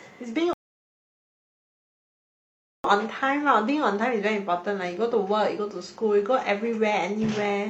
it's being on time lah being on time is very important like you go to work you go to school you go everywhere anywhere